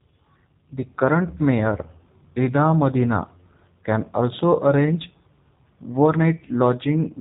The current mayor, Eda Medina, can also arrange overnight lodging